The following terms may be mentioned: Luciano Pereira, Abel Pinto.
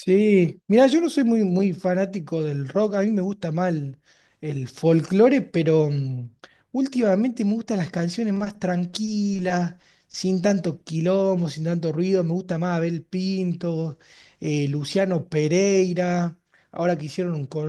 Sí, mira, yo no soy muy, muy fanático del rock, a mí me gusta más el, el folclore, pero mm, últimamente me gustan las canciones más tranquilas, sin tanto quilombo, sin tanto ruido, me gusta más Abel Pinto, eh, Luciano Pereira, ahora que hicieron un, cor-